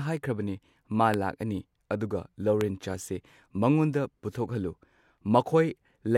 ꯍꯥꯏꯈ꯭ꯔꯕꯅꯤ ꯃꯥ ꯂꯥꯛꯑꯅꯤ ꯑꯗꯨꯒ ꯂꯧꯔꯦꯟ ꯆꯥꯁꯦ ꯃꯉꯣꯟꯗ ꯄꯨꯊꯣꯛꯍꯜꯂꯨ꯫ ꯃꯈꯣꯏ